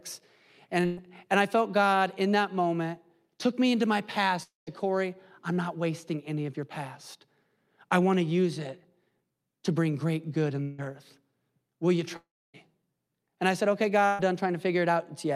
And, and I felt God in that moment took me into my past said, Corey, I'm not wasting any of your past. I want to use it to bring great good in earth. Will you trust me? And I said, Okay, God, I'm done trying to figure it out. It's